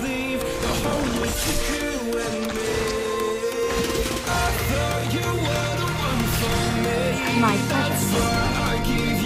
my pets.